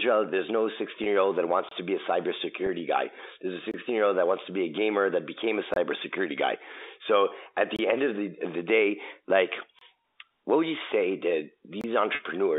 israel there's no 16 year old that wants to be a cybersecurity guy there's a 16 year old that wants to be a gamer that became a cybersecurity guy so at the end of the the day like what would you say that these entrepreneurs